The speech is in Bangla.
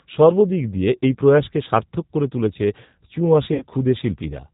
সর্বদিক দিয়ে এই প্রয়াসকে সার্থক করে তুলেছে চুঁআসের ক্ষুদে শিল্পীরা